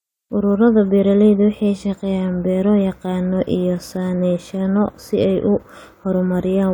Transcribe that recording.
Ururada beeralayda waxay shaqaaleeyaan beero-yaqaano iyo saynisyahano si ay u horumariyaan